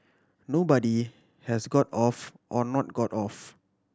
nobody has got off or not got off